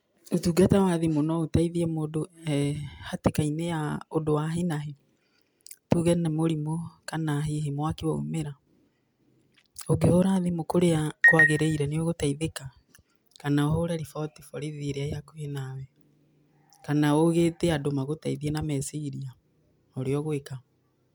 Ũtungata wa thimũ no ũteĩthie mũndũ e hatika-inĩ ya ũndũ wa hinahi. Tuuge nĩ mũrimũ kana hihi mwaki waumĩra, ũngĩhũra thimu kũria kwagĩrĩire nĩ ũgũteithĩka, kana ũhũre riboti borithi ĩrĩa ĩ hakuhĩ nawe, kana ũgĩĩte andũ magũteithie na meciria, ũrĩa ũgwĩka.